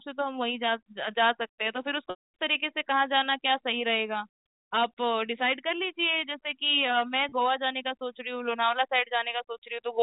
से तो हम वहीं जा, जा जा सकते हैं तो फिर उसको तरीके से कहाँ जाना क्या सही रहेगा आप डिसाइड कर लीजिए जैसे कि अ, मैं गोवा जाने का सोच रही हूँ लोनावला साइड जाने का सोच रही हूँ तो